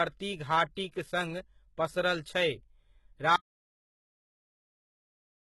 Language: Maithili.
मध्यवर्ती घाटीक सङ्ग पसरल छै,